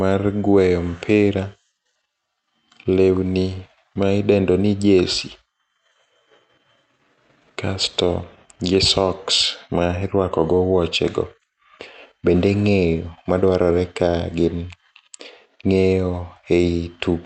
mar gweyo mpira, lewni ma idendo ni jersey, kasto gi socks ma irwakogo wuoche go, bende ng'eyo ma dwarore kae gin ng'eyo ei tugo